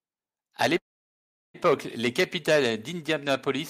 À l'époque les Capitals d'Indianapolis